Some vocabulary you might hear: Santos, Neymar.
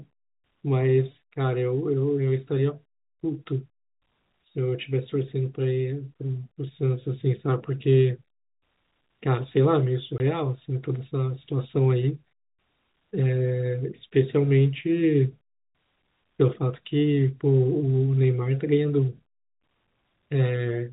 Mas, cara, eu, eu, eu estaria puto se eu estivesse torcendo para o Santos, assim, sabe? Porque, cara, sei lá, é meio surreal, assim, toda essa situação aí. Especialmente pelo fato que, pô, o Neymar tá ganhando